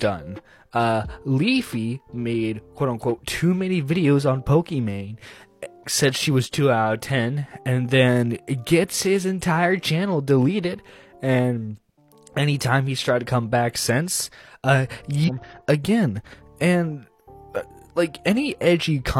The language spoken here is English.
done. Uh, Leafy made quote unquote too many videos on Pokimane said she was 2 out of 10 and then gets his entire channel deleted and anytime he's tried to come back since uh yeeted again and uh, like any edgy